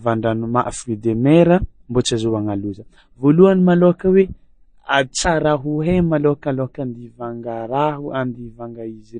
avy an-dranoma- fruits de mer mbô tsy azahoagna loza, voalohany malôhaka hoe a tsara ho hay malôhaka alôhaka andia hivanga raha ho- andia hivanga izy